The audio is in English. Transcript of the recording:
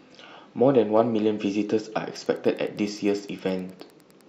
more than one million visitors are expected at this year's event